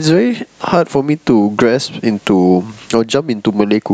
it's very hard for me to grasp into or jump into Malay